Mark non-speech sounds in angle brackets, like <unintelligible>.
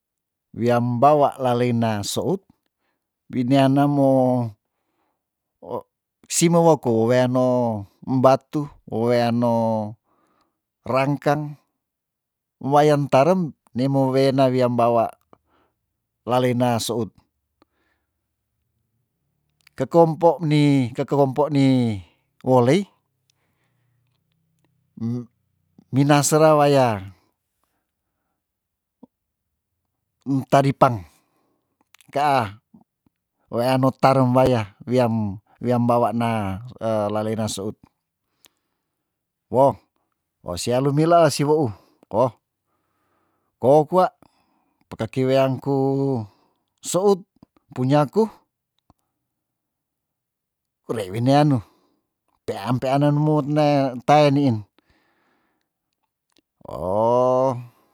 wiam bawa laleina sout wini anamo <unintelligible> simeweko weweano mbatu weweano rangkang wayan tarem ndei mo wena wiam bawa laleina sout kekompo mni kekompo ni wolei <hesitation> mina sera waya ntaripang kaa weano tareng waya wiam wiam bawa n <hesitation> laleina seut wo wo sia lumila la si weu oh kou kwa pekeki weangku seut punyaku rei wini anu peam peananemut ne tae nein oh